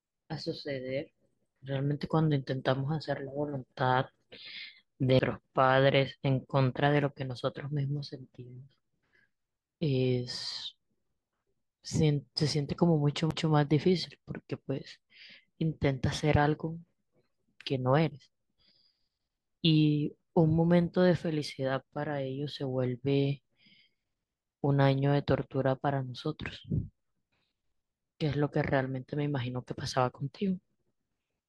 a suceder. Realmente cuando intentamos hacer la voluntad de nuestros padres en contra de lo que nosotros mismos sentimos, es se, se siente como mucho más difícil porque pues intentas ser algo que no eres. Y un momento de felicidad para ellos se vuelve un año de tortura para nosotros, que es lo que realmente me imagino que pasaba contigo.